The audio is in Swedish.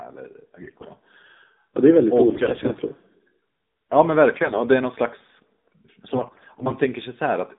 eller Agricola. Ja, det är väldigt och olika att, känslor. Ja, men verkligen. Och det är någon slags... Så, om man tänker sig så här att